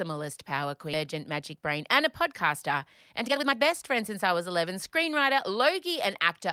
maximalist power queen, neurodivergent magic brain, and a podcaster. And together with my best friend since I was 11, screenwriter, Logie, and actor